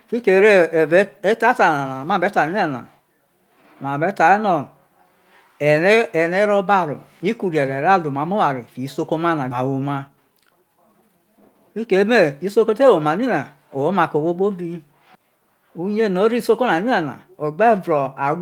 foki ere evao etata nana to ma be ta nane̠ na erie ro̠ obaro ikurie̠ rie̠ re ma lu omamo̠ oware fiho̠ isoko mai na re owoma fiki ere isoko te woma nine na owoma ke owho kpo bi uuye no̠ o̠ro̠ isoko na nenena oga